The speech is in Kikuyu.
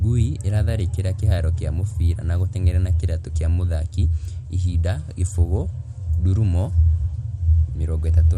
Ngui irathari͂ki͂ra ki͂haro ki͂a mu͂bira na gu͂tenge’era na ki͂raatu͂ ki͂a mu͂thaki, ihinda 0:34.